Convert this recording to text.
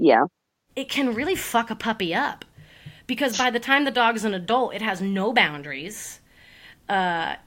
Yeah, it can really fuck a puppy up because by the time the dog is an adult, it has no boundaries. Uh,